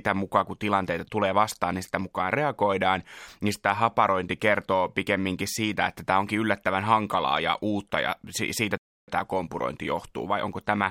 sitä mukaan kun tilanteita tulee vastaan, niin sitä mukaan reagoidaan, niin sitä haparointi kertoo pikemminkin siitä, että tämä onkin yllättävän hankalaa ja uutta ja siitä tämä kompurointi johtuu, vai onko tämä,